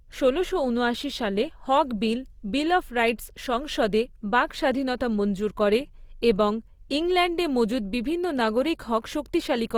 ষোলোশো ঊনয়াশি সালে হক বিল বিল অফ রাইটস সংসদে বাকস্বাধীনতা মঞ্জুর করে এবং ইংল্যান্ডে মজুদ বিভিন্ন নাগরিক হক শক্তিশালী